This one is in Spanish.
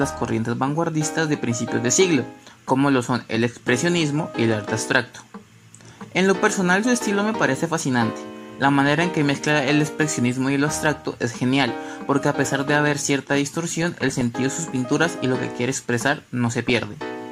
las corrientes vanguardistas de principios de siglo, como lo son el expresionismo y el arte abstracto. En lo personal su estilo me parece fascinante, la manera en que mezcla el expresionismo y lo abstracto es genial, porque a pesar de haber cierta distorsión, el sentido de sus pinturas y lo que quiere expresar no se pierde.